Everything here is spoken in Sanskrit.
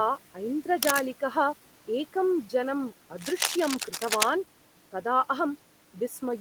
ऐन्द्रजालिकः एकं जनम् अदृश्यं कृतवान् तदा अहं